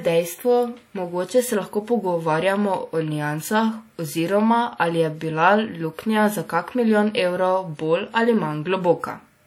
dejstvo, mogoče se lahko pogovarjamo o niansah oziroma ali je bila luknja za kak milijon evrov bolj ali manj globoka.